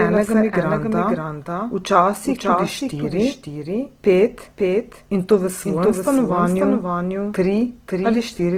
vsaj enega migranta, včasih tudi štiri, pet, in to v svojem stanovanju, tri